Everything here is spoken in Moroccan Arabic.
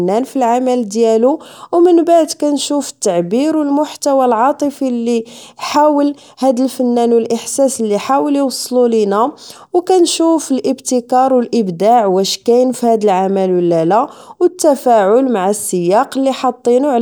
فالعمل ديالو و منبعد كنشوف التعبير و المحتوى العاطفي لي حاول هاد الفنان و الإحساس لي حاول إيوصلو لينا و كنشوف الإبتكار و الإبداع واش كاين فهاد العمل أولا لا و التفاعل مع السياق لي حاطينو على